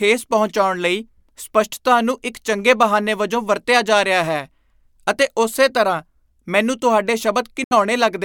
ਠੇਸ ਪਹੁੰਚਾਉਣ ਲਈ ਸਪੱਸ਼ਟਤਾ ਨੂੰ ਇੱਕ ਚੰਗੇ ਬਹਾਨੇ ਵਜੋਂ ਵਰਤਿਆ ਜਾ ਰਿਹਾ ਹੈ ਅਤੇ ਉਸੇ ਤਰ੍ਹਾਂ, ਮੈਨੂੰ ਤੁਹਾਡੇ ਸ਼ਬਦ ਘਿਣਾਉਣੇ ਲੱਗਦੇ